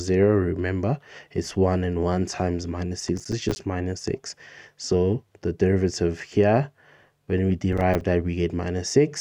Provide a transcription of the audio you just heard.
0, remember, it's 1 and 1 times minus 6. It's just minus 6. So the derivative here, when we derive that, we get minus 6.